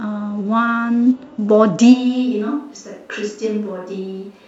ah one body you know is that christian body